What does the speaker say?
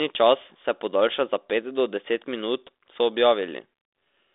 čas se podaljša za pet do deset minut, so objavili.